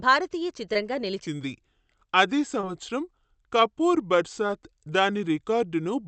భారతీయ చిత్రంగా నిలిచింది, అదే సంవత్సరం కపూర్ బర్సాత్ దాని రికార్డును బద్దలు